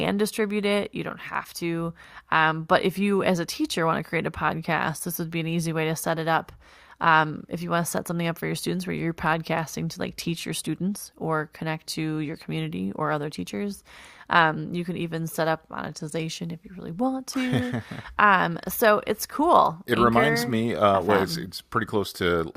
distribute it. You don't have to. Um, but if you as a teacher want to create a podcast, this would be an easy way to set it up. Um, if you want to set something up for your students where you're podcasting to like teach your students or connect to your community or other teachers, um, you can even set up monetization if you really want to. um, so it's cool. It Anchor reminds me, uh, well, it's, it's, pretty close to